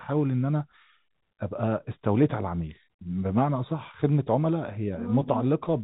فحاول ان انا ابقى استوليت على العميل بمعنى اصح خدمه عملاء هي متعلقه